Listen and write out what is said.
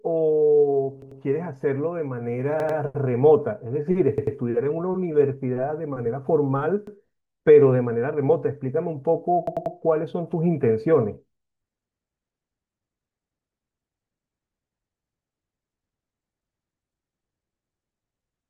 o quieres hacerlo de manera remota. Es decir, estudiar en una universidad de manera formal, pero de manera remota. Explícame un poco cuáles son tus intenciones.